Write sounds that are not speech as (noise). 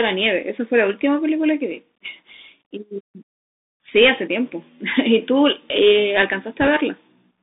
la Nieve. Esa fue la última película que vi. Y sí, hace tiempo. (laughs) ¿Y tú eh, alcanzaste a verla?